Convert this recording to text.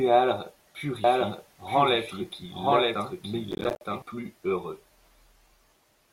L'idéal purifie, rend l'être qui l'atteint meilleur et plus heureux.